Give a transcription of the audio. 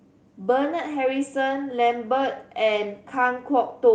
Bernard Harrison Lambert and Kan Kwok